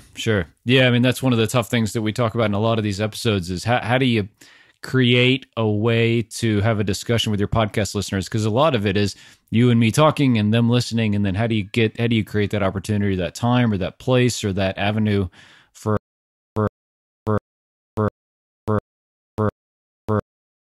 sure. Yeah, I mean that's one of the tough things that we talk about in a lot of these episodes is how how do you create a way to have a discussion with your podcast listeners because a lot of it is you and me talking and them listening and then how do you get how do you create that opportunity that time or that place or that avenue for